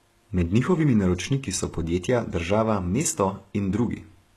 Med njihovimi naročniki so podjetja, država, mesto in drugi.